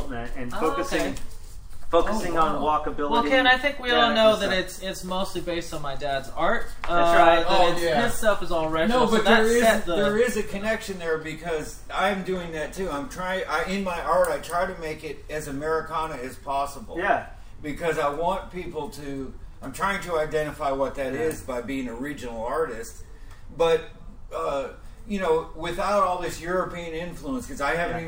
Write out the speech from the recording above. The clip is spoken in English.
and oh, focusing okay. focusing oh, wow. on walkability. Well, Ken, I think we all know that it's it's mostly based on my dad's art. Uh, That's uh, right. oh, yeah. His stuff is all retro. No, but so there is the, there is a connection there because I'm doing that too. I'm trying. I in my art, I try to make it as Americana as possible. Yeah. Because I want people to. I'm trying to identify what that yeah. is by being a regional artist, but. Uh, you know, without all this European influence, because I haven't yeah.